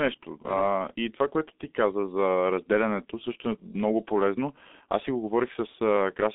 нещо. Mm-hmm. А, и това, което ти каза за разделянето, също е много полезно. Аз си го говорих с а, Краси